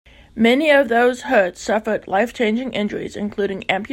Many of those hurt suffered life changing injuries, including